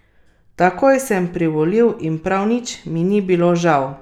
Takoj sem privolil in prav nič mi ni bilo žal.